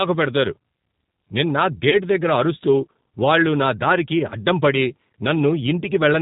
పెడతారు. నిన్న గేటు దగ్గర అరుస్తూ, వాళ్ళు నా దారికి అడ్డంపడి, నన్ను ఇంటికి